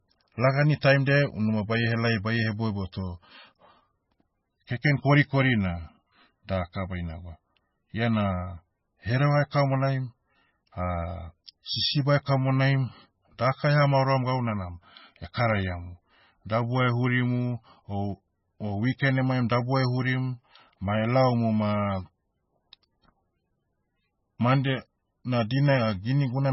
lagani taimdiai, unuma baie helai baie hebouebou toh, keken korikorina, daka baina gwa, iana, hereva ekamonaim, sisiba ekamonaim, daka ehamaoroam gauna nam, ekaraiamu. Dabua ehurimu, o- o wiken emaim dabua ehurim, ma elaomu ma, mande, na dina gini gunanai